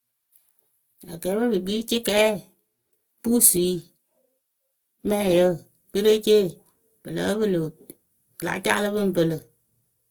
Akɛɛpǝ pɨ kpii cɩkɛɛ pusui mɛyǝ perecee pɨ lǝ́ pɨlɨ pɨ láa caalɨ pɨŋ pɨlɨ.